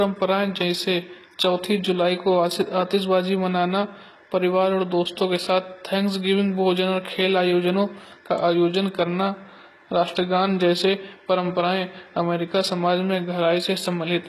परंपराएं जैसे चौथी जुलाई को आतिशबाजी बनाना। परिवार और दोस्तों के साथ थैंक्स, गिविंग, भोजन और खेल आयोजनों का आयोजन करना। राष्ट्रगान जैसे परंपराएं अमेरिका समाज में गहराई से सम्मिलित